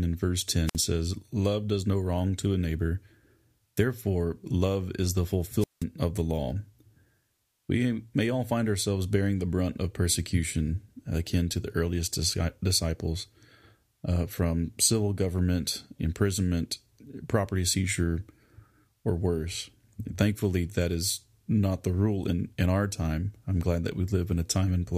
and verse 10 says, Love does no wrong to a neighbor. Therefore, love is the fulfillment of the law. We may all find ourselves bearing the brunt of persecution, akin to the earliest disciples, uh, from civil government, imprisonment, property seizure, or worse. Thankfully, that is not the rule in, in our time. I'm glad that we live in a time and